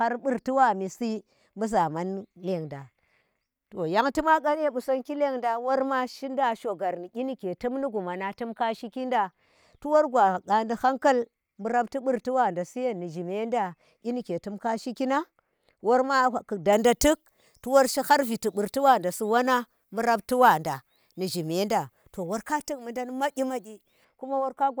har burti wami si mbu zaman lendang to yang cema khar ye kusandi lendang wor ma shinnda shogar ni kyi ni gunanang tumka shiki da, tu wor gwa gaadi haukal bu rafti 1urti wada siye i zyimda. kyi nike tum ka shiki nang, worma ku dannda tuk to worshi har viti burti wada wanang bu rafti wanda ni zhimenda wor ka tik mudang mayyi magyi kuma wor ka gwa